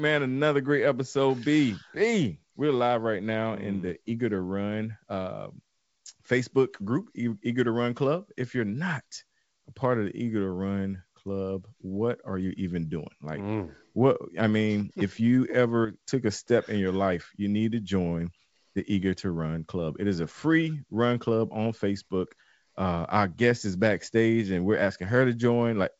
man. Another great episode. B B. We're live right now in the mm-hmm. Eager to Run uh, Facebook group, Eager to Run Club. If you're not a part of the Eager to Run Club, what are you even doing? Like, mm. what? I mean, if you ever took a step in your life, you need to join the Eager to Run Club. It is a free run club on Facebook. Uh, our guest is backstage and we're asking her to join. Like